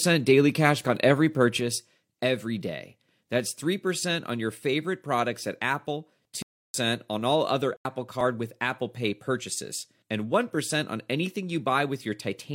daily cash on every purchase every day. That's 3% on your favorite products at Apple, 2% on all other Apple Card with Apple Pay purchases, and 1% on anything you buy with your titanium